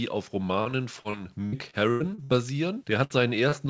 auf Romanen von Mick Herron basieren. Der hat seinen ersten